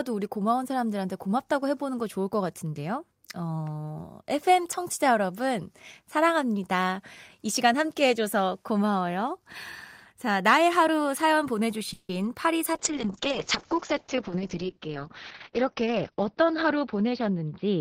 우리 고마운 사람들한테 고맙다고 해보는 거 좋을 것 같은데요? 어, FM 청취자 여러분, 사랑합니다. 이 시간 함께 해줘서 고마워요. 자, 나의 하루 사연 보내주신 8247님께 잡곡 세트 보내드릴게요. 이렇게 어떤 하루 보내셨는지